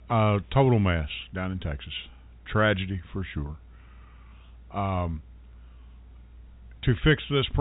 total mess down in Texas. Tragedy for sure. Um, to fix this